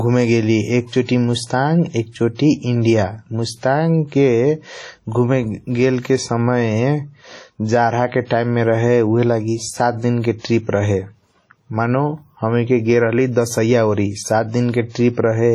घूमे गेली । एक चोटी मुस्ताङ एक चोटी इंडिया मुस्ताङ के घूमे गेल के समय जरहा के टाइम मे रहे ऊहएलगी सात दिन के । ट्रिप रहे मानो हमैके गेल राहली दसई ओरई सात दिन के ट्रिप रहे